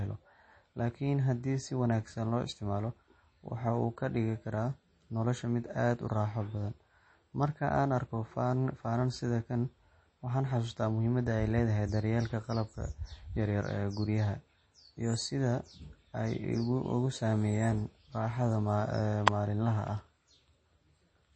helo, laakiin haddii si wanaagsan loo isticmaalo, wuxuu ka dhigi karaa nolosha mid aad u raaxo badan. Marka aan arko fanaan sida kan, waxaan xasuustaa muhiimada ay leedahay daryeelka qalabka yaryar ee guryaha, iyo sida ay u saameeyaan raaxada maalinlaha ah.